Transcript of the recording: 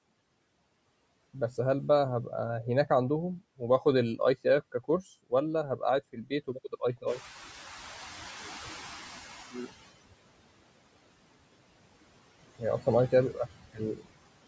بس هل بقى هبقى هناك عندهم وباخد الاي تي اي ككورس ولا هبقى قاعد في البيت وباخد الاي تي اي مم. هي اصلا اي تي اي بيبقى في ال-